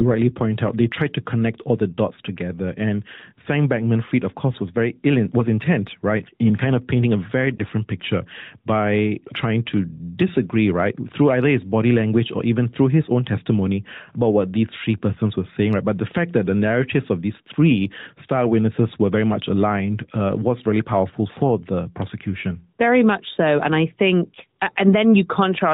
you rightly point out, they tried to connect all the dots together. And Sam Bankman Fried, of course, was very ill in, was intent, right, in kind of painting a very different picture by trying to disagree, right, through either his body language or even through his own testimony about what these three persons were saying, right? But the fact that the narratives of these three star witnesses were very much aligned uh, was really powerful for the prosecution. Very much so. And I think, and then you contrasted